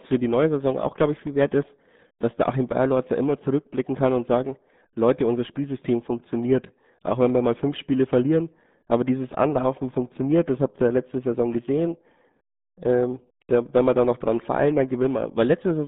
für die neue Saison auch, glaube ich, viel wert ist, dass der Achim Bayerlorzer immer zurückblicken kann und sagen, Leute, unser Spielsystem funktioniert. Auch wenn wir mal fünf Spiele verlieren, aber dieses Anlaufen funktioniert, das habt ihr letzte Saison gesehen. Ähm, der, wenn wir da noch dran fallen, dann gewinnen wir. Weil letzte